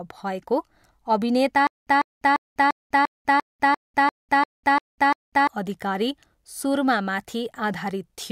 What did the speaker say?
भएको, अभिनेता अधिकारी, सुरमामाथि आधारित